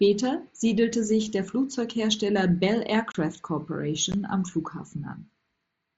Später siedelte sich der Flugzeughersteller Bell Aircraft Corporation am Flughafen an.